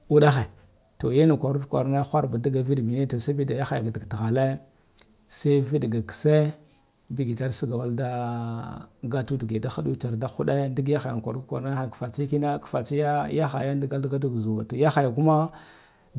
uɗakhe yanut kwaru kwara ba digerid biya to sabida yakhe na tighale se viɗ gake kise bigitsere sawal gatu ndigite nda ƙhuɗu tare nde khuɗe ndigit yakhane kwirud khwirudu kha fatsiya kene fatsiya yakhaya ndigal nda gat ndik zuma